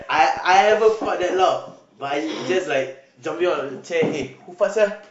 I I ever fart that loud but I just like jumping on the chair eh who fart sia